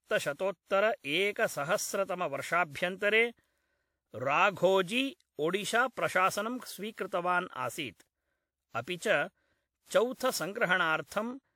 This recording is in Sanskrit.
द्विपञ्चाशदधिकसप्तशतोत्तरएकसहस्रतमवर्षाभ्यन्तरे राघोजी ओडिशाप्रशासनं स्वीकृतवान् आसीत्, अपि च चौथसंग्रहणार्थं